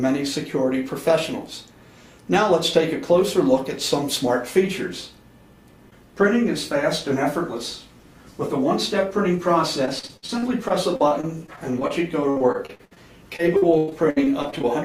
many security professionals. Now let's take a closer look at some smart features. Printing is fast and effortless. With a one-step printing process, simply press a button and watch it go to work, capable of printing up to